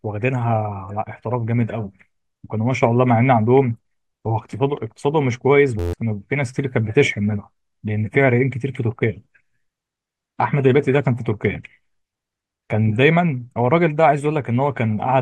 واخدينها على احتراف جامد قوي كانوا ما شاء الله مع ان عندهم هو اقتصاده اقتصاده مش كويس بس كانوا في ناس كتير كانت بتشحن منها لان في عراقيين كتير في تركيا احمد الباتي ده كان في تركيا كان دايما هو الراجل ده عايز يقول لك ان هو كان قعد